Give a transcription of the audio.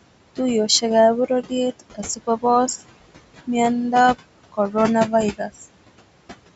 tuyoshekaap pororyet asikopos myondap coronavirus